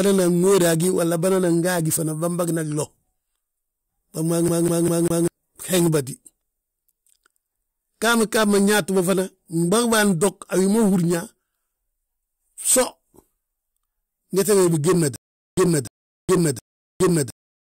bânan ŋóoda a gí walla bânan ga a gí fana, bân bagina glow. Bân bagina heŋ bati. Ghaami ghaam ma nyaanti bo fana gbagi bâan tog a wi ma húrin yaa, bso ngette wee wi bigédnate.